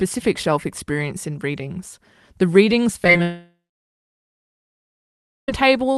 specific shelf experience in Readings the Readings famous table